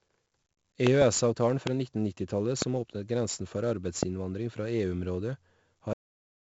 EØS-avtalen fra 1990-tallet som åpnet grensen for arbeidsinnvandring fra EU-området, har forandret